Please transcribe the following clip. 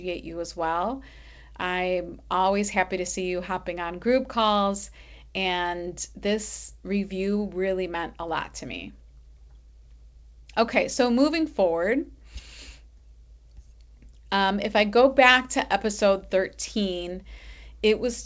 you as well. I'm always happy to see you hopping on group calls, and this review really meant a lot to me. Okay, so moving forward, um, if I go back to episode 13, it was